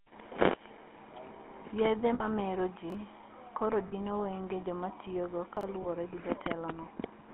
Yedhe mamer ji koro dino wenge jomatiyogo kaluore gi jatelo no